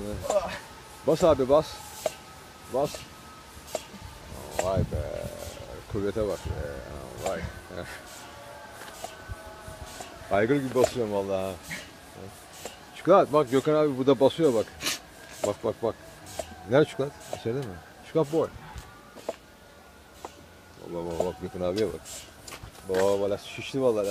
Yani bas abi bas. Bas. Vay be. Kuvvete bak be. Vay. Aygır gibi basıyorum vallahi. Çikolat bak Gökhan abi burada basıyor bak. Bak bak bak. Nerede çikolat? İçeride mi? Çikolat boy. Baba bak Gökhan abiye bak. Baba valla şişti valla